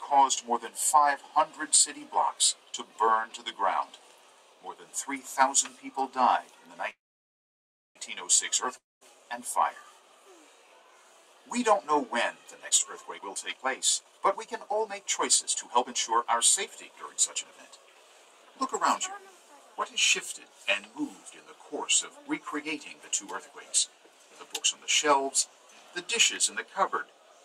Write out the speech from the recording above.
caused more than 500 city blocks to burn to the ground. More than 3,000 people died in the 1906 earthquake and fire. We don't know when the next earthquake will take place, but we can all make choices to help ensure our safety during such an event. Look around you. What has shifted and moved in the course of recreating the two earthquakes? The books on the shelves, the dishes in the cupboard,